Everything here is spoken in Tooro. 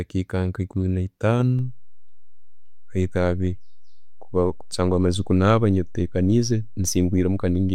edakiika nka ekumi naitano kwika habiiri, kuba nsangire maziire kunaaba ne'tekaniize, nesimbura omuka ne'genda.